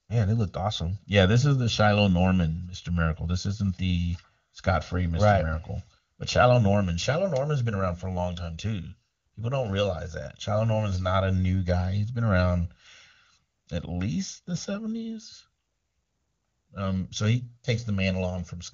Man, they looked awesome. Yeah, this is the Shiloh Norman Mr. Miracle. This isn't the Scott Free Mr. Right. Miracle. But Shiloh Norman, Shiloh Norman's been around for a long time too. People don't realize that. Shiloh Norman's not a new guy. He's been around at least the 70s. Um, so he takes the mantle on from